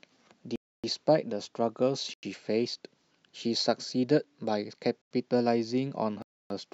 despite the struggles she faced she succeeded by capitalising on her